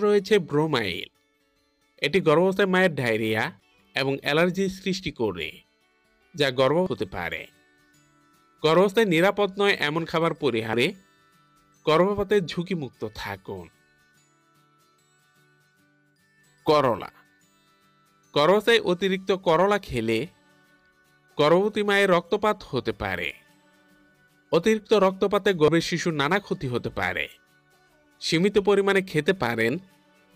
রয়েছে ব্রোমাইল এটি গর্ভাবস্থায় মায়ের ডায়রিয়া এবং অ্যালার্জি সৃষ্টি করে যা গর্ভপাতের হতে পারে গর্ভাবস্থায় নিরাপদ নয় এমন খাবার পরিহার করে গর্ভপাতের ঝুঁকিমুক্ত থাকুন করলা গর্ভাবস্থায় অতিরিক্ত করলা খেলে গর্ভবতী মায়ের রক্তপাত হতে পারে অতিরিক্ত রক্তপাতে গর্ভের শিশুর নানা ক্ষতি হতে পারে সীমিত পরিমাণে খেতে পারেন